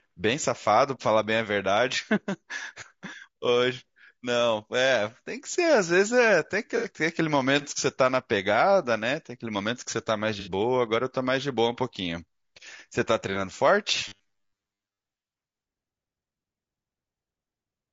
bem safado, pra falar bem a verdade. Hoje. Não, é, tem que ser, às vezes é, tem aquele, tem aquele momento que você tá na pegada, né? Tem aquele momento que você tá mais de boa, agora eu tô mais de boa um pouquinho. Você tá treinando forte?